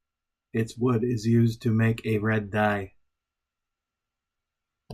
Its wood is used to make a red dye.